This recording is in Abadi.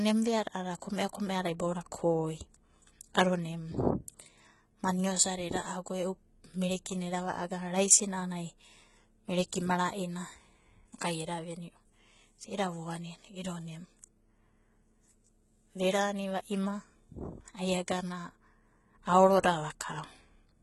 emu veada a'ada kome'a kome'adada koi ada ona emuda. Maniosada eda ago e'u merekina eda va'aga. Raisina a'anai mereki mara'inai inokai eda veni'u, edasia i'ida voani va'ima ai agana aoroda vakau,